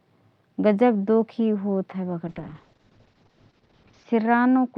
गजब दोखि होतहए बघटा । सिर्रानो